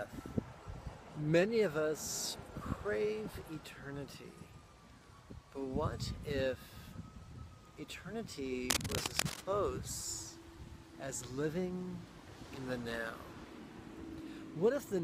death. Many of us crave eternity. But what if eternity was as close as living in the now? What if the